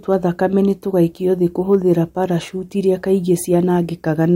twa thakame nĩ tũgaikio thĩ kũhũthĩra parachuti iria kaingĩ cianangĩkaga